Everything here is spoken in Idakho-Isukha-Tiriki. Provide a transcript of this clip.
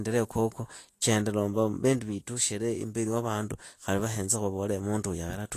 maendeleo koko. chenda lomba vindu vitukhi imbeli wa vandu. khali vahenzakhu vavole munduyu atukhile